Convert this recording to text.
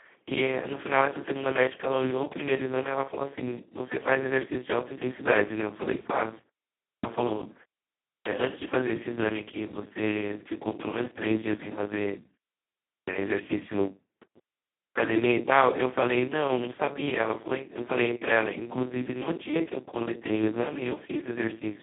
E eh, no final, essa segunda médica, ela olhou o primeiro exame e ela falou assim: Você faz exercício de alta intensidade, né? Eu falei: Faço. Ela falou: "Eh, Antes de fazer esse exame aqui, você ficou pelo menos três dias sem fazer eh, exercício academia e tal, eu falei, não, eu não sabia. Ela falou, eu falei pra ela, inclusive no dia que eu coletei o exame, eu fiz exercício.